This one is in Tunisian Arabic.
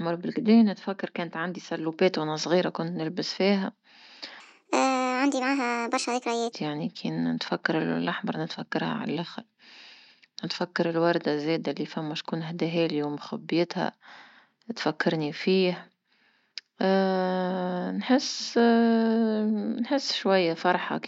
بلقدا نتفكر كانت عندي سلوبات وانا صغيرة كنت نلبس فيها عندي معاها برشا ذكريات يعني كي نتفكر لحمر نتفكرها على لخر، نتفكر الوردة الزايدة اللي فما شكون هدهالي ومخبيتها تفكرني نحس نحس شوية فرحة كي